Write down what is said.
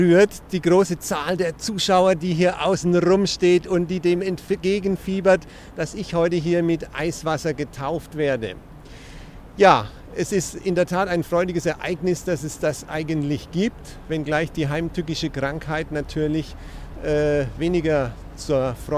gerührt, die große Zahl der Zuschauer, die hier außen steht und die dem entgegenfiebert, dass ich heute hier mit Eiswasser getauft werde. Ja, es ist in der Tat ein freudiges Ereignis, dass es das eigentlich gibt, wenngleich die heimtückische Krankheit natürlich äh, weniger zur